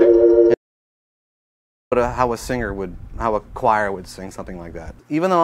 what a, how a singer would, how a choir would sing, something like that. Even though